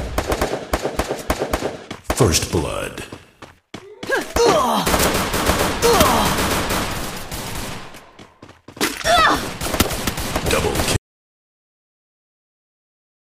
First Blood.